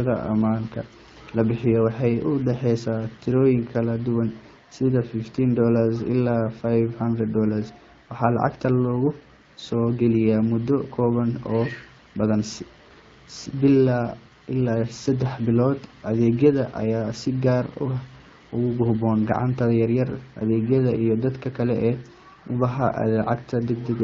Amaahda la bixiyo waxay u dhexeysaa tirooyin kala duwan sida fifty dollars ilaa five hundred dollars, waxaana lacagta lagu soo celiyaa muddo kooban oo badanaa ah bil ilaa saddex bilood. Adeegan ayaa si gaar ah ugu habboon ganacsatada yar-yar, ardayda, iyo dadka kale ee u baahan lacag degdeg